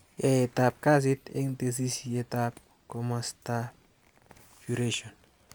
Yaeteab kasit eng tesisyitab komosatab Curation